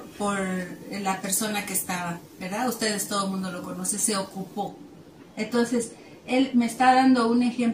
por la persona que estaba, ¿verdad? Ustedes todo el mundo lo conoce, se ocupó. Entonces, él me está dando un ejemplo